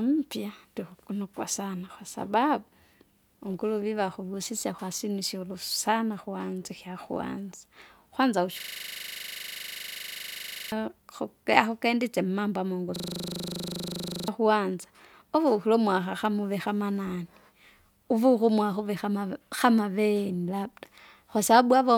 mpya ndikukunokwa sana kwasababu? unguru vivako vusisya kwasinisyo ulusana kuanza ikyakwanza. Kwanza ushukuru ameva kukyahu ukendiche mmambo amungusu ikyakwanza, uvukile umwaka kamuve kama nani, uvuke umwaka uvike amavi- hama vini labda, kwasabu avangu